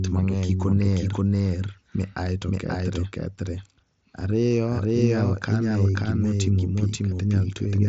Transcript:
mangeny mondo kik oner ma aito okethre. Ariyo inyal kane e gima otingo pi kata